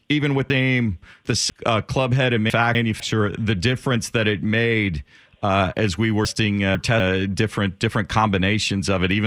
even with the same uh, club head and manufacturer, the difference that it made uh, as we were testing uh, different different combinations of it. Even